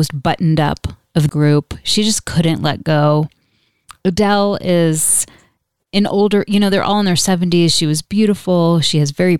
most buttoned up of group. She just couldn't let go. Adele is an older, you know, they're all in their 70s. She was beautiful. She has very